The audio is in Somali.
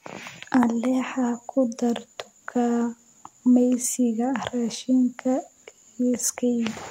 alexa ku dar dukaamaysiga raashinka liiskayga